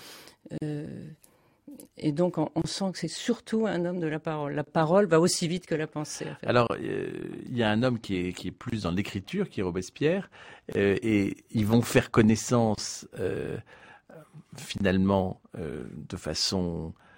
Euh, et donc on, sent que c'est surtout un homme de la parole. La parole va aussi vite que la pensée. Alors euh, il y a un homme qui est, plus dans l'écriture, qui est Robespierre, euh, et ils vont faire connaissance euh, finalement de façon